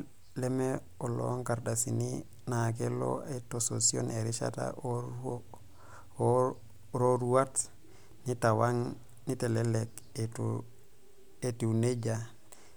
leme oloonkardasini naakelo aitasosion erishata o roruat, neitawang' neitelelek etiu nejia